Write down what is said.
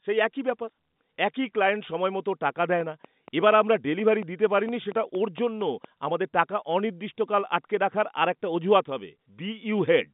সেই একই ব্যাপার, একেই ক্লায়েন্ট সময়মতো টাকা দেয় না, এবার আমরা ডেলিভারি দিতে পারিনি সেটা ওঁর জন্য আমাদের টাকা অনির্দিষ্টকাল আটকে রাখার আরেকটা অজুহাত হবে। BU head